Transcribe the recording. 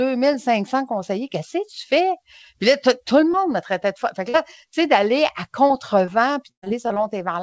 2500 conseillers. Qu'est-ce que tu fais? Puis là, tout le monde me traitait de folle. Fait que là, tu sais, d'aller à contrevent, puis d'aller selon tes